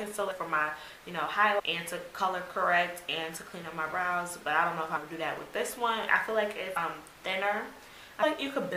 Concealer for my, you know, highlight and to color correct and to clean up my brows. But I don't know if I'll ever do that with this one. I feel like it's um, thinner. I like you could